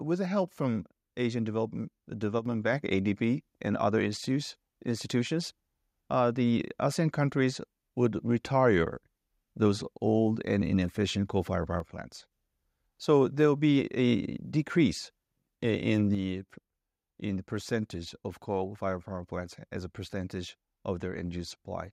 with the help from Asian Development, Development Bank, ADB, and other institutes, institutions, uh, the ASEAN countries would retire those old and inefficient coal-fired power plants. So there will be a decrease in the in the percentage of coal-fired power plants as a percentage of their energy supply.